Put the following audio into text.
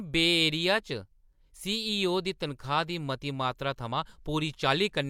बेऽ एरिया च सीईओ दी तनखाही दी मती मात्तरा थमां पूरी चाल्ली कन्नै